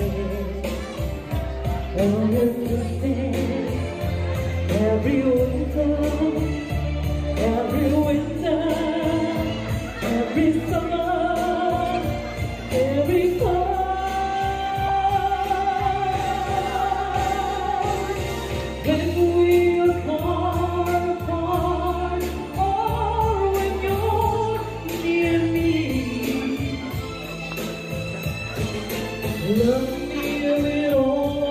Love me with all